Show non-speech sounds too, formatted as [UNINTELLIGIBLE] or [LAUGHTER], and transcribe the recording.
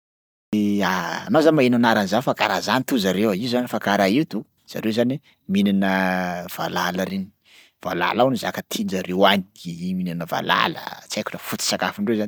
[UNINTELLIGIBLE] [HESITATION] anao zany maheno anarany zany fa karaha izany to zareo e, io izany fa karaha io to, zareo zany e mihinana valala reny, valala hony zaka tian-jareo any [HESITATION] mihinanana valala tsy haiko raha foto-tsakafondreo zany,